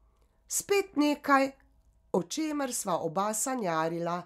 Spet nekaj, o čemer sva oba sanjarila.